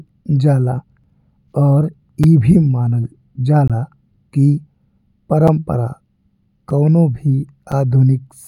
जाला। और ई भी मनल जाला कि परंपरा कऊनो भी आधुनिक